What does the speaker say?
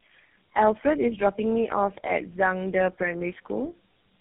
Alferd is dropping me off at Zhangde Primary School